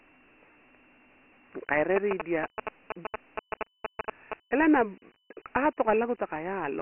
kai redidia, ela na atoka lago taka alo,